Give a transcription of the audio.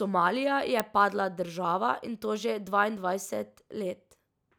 Somalija je padla država, in to že dvaindvajset let.